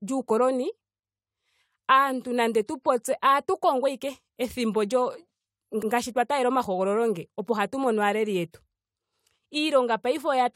lyukoloni. aantu nenge tu popye ohatu kongo ashike eyhimbo lyo. ngaashi twa taalela omahogololo nge. opo hatu mono aaleli yetu. Iilonga paife oya